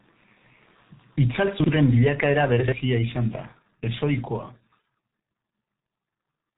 Itzaltzuren bilakaera berezia izan da, ez ohikoa.